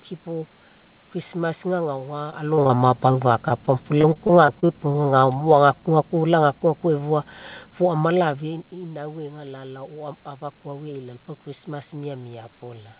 christmas gagaoga alogama pau fakapa puo. lagakuigaku efua foama lafia inau ega la lao or afakuau e'i la lao pau christmas miamia puo la lao.